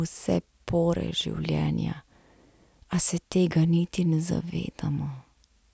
vse pore življenja, a se tega niti ne zavedamo.